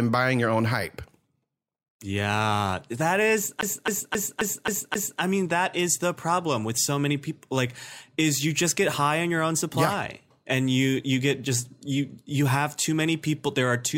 in buying your own hype. Yeah, that is, I mean, that is the problem with so many people. Like, is you just get high on your own supply. Yeah and you you get just you you have too many people there are too